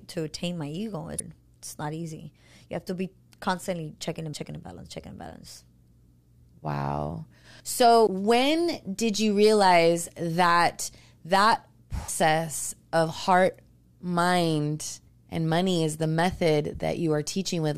to attain my ego. It's hard. It's not easy. You have to be constantly checking and checking and balance, checking and balance. Wow. So when did you realize that that process of heart, mind, and money is the method that you are teaching with